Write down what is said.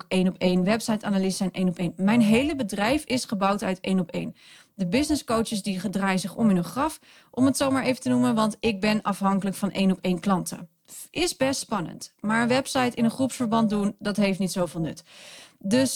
één op één. Website-analyse zijn één op één. Mijn hele bedrijf is gebouwd uit één op één. De business coaches die gedraaien zich om in een graf, om het zo maar even te noemen, want ik ben afhankelijk van één op één klanten. Is best spannend, maar een website in een groepsverband doen, dat heeft niet zoveel nut. Dus